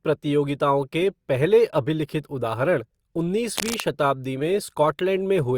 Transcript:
प्रतियोगिताओं के पहले अभिलिखित उदाहरण उन्नीसवीं शताब्दी में स्कॉटलैंड में हुए